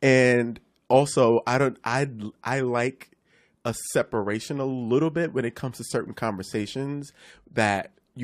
And also, I don't, I, I like a separation a little bit when it comes to certain conversations that you